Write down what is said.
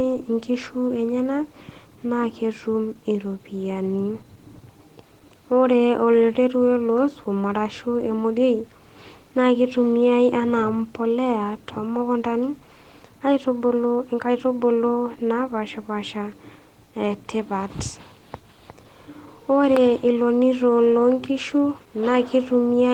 inkishu enyena, naa ketum iropiani. Ore oo iswam arashu emodioi naa keitumiai anaa embolea too mukuntani, aitubulu inkaitubulu napaashipaasha e tipat. Ore ilonito loo nkishu, naa keitumiai